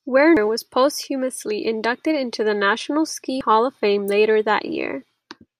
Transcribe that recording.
Werner was posthumously inducted into the National Ski Hall of Fame later that year.